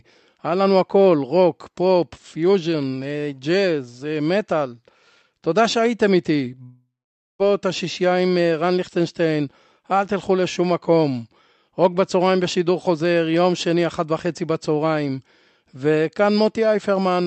היה לנו הכל, רוק, פופ, פיוז'ן, אה, ג'אז, אה, מטאל. תודה שהייתם איתי. הבאות השישייה עם אה, רן ליכטנשטיין, אל תלכו לשום מקום. רוק בצהריים בשידור חוזר, יום שני, אחת וחצי בצהריים. וכאן מוטי אייפרמן,